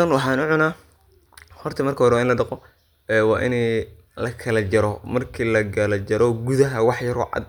tan waxan kucuna , harta marki hore wa in ladaqa wa ini lakala jaro, marki lakala jaro gudahaa wax yar oo cat